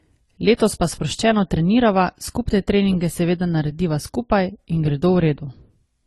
Letos pa sproščeno trenirava, skupne treninge seveda narediva skupaj in gredo v redu.